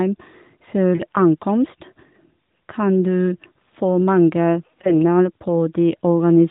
før ankomst, kan du få mange venner på de organiserte